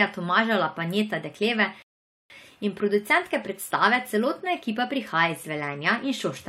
Tomaža Lapajneta Dekleve in producentke predstave celotna ekipa prihaja iz Velenja in Šoštanja.